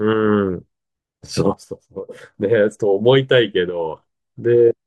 うん。そうそうそう。ね、ちょっと思いたいけど。で、